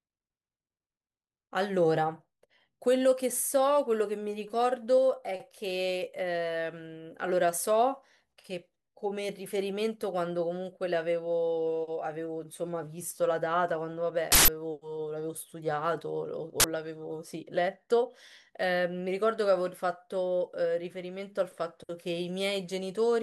Allora. Quello che so, quello che mi ricordo è che, ehm, allora so che come riferimento quando comunque l'avevo, avevo insomma visto la data, quando vabbè avevo, l'avevo studiato o, o l'avevo sì, letto, eh, mi ricordo che avevo fatto eh, riferimento al fatto che i miei genitori